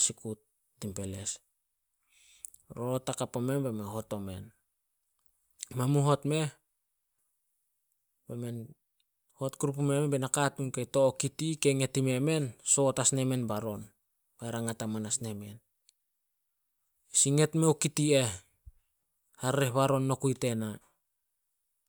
sikut tin peles. Rorot hakap omen, bemen hot omen. Men mu hot meh, hot kuru pume men bei nakatuun kei to o kit i ih kei nget ime men, soot as nemen baron. Be rangat amanas nemen, "Si nget mo kit i eh, harereh baron nokui tena.